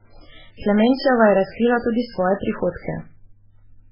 Klemenčeva je razkrila tudi svoje prihodke.